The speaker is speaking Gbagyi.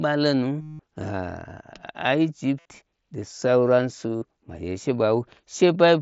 ɓalonu dit da sauran su mi gye shebawu she bible